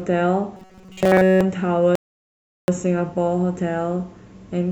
Hotel Sheraton Towers Singapore Hotel and